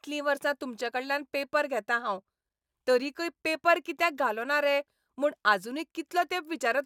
इतलीं वर्सां तुमचेकडल्यान पेपर घेतां हांव. तरीकय पेपर कित्याक घालोना रे म्हूण आजूनय कितलो तेंप विचारत